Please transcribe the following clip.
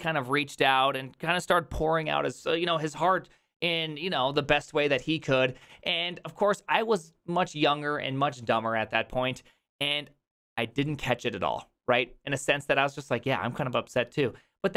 kind of reached out and kind of started pouring out his uh, you know his heart in you know the best way that he could and of course I was much younger and much dumber at that point and I didn't catch it at all right in a sense that I was just like yeah I'm kind of upset too but